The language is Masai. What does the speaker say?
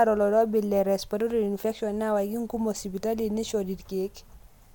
oloirobi le respiratory infection neewaki nkumok sipitali neishori irkeek